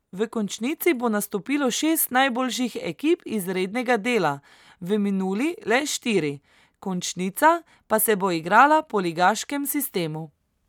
V končnici bo nastopilo šest najboljših ekip iz rednega dela, v minuli le štiri, končnica pa se bo igrala po ligaškem sistemu.